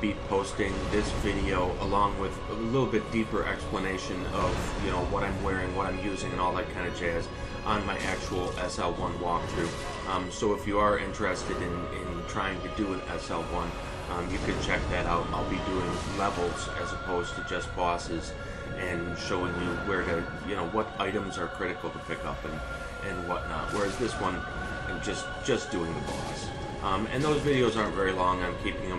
be posting this video along with a little bit deeper explanation of, you know, what I'm wearing, what I'm using, and all that kind of jazz on my actual SL1 walkthrough. Um, so if you are interested in, in trying to do an SL1, um, you can check that out. I'll be doing levels as opposed to just bosses and showing you where to, you know, what items are critical to pick up and and whatnot. Whereas this one, I'm just just doing the boss. Um, and those videos aren't very long. I'm keeping them